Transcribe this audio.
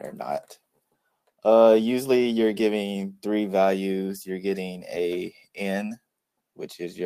or not. Uh, usually you're giving three values. You're getting a n, which is